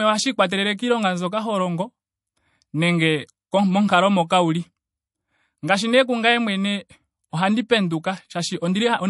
ohashi ikwatelele kiilonga mbyoka ho longo nenge monkalo moka wuli. Ngaashi nee kungame mwene ohandi penduka. shaashi ondili